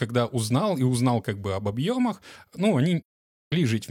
когда узнал, и узнал как бы об объемах, ну, они смогли жить